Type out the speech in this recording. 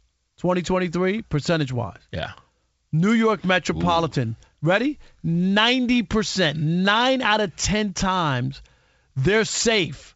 2023, percentage wise. Yeah. New York Metropolitan. Ooh. Ready? 90%. Nine out of 10 times they're safe.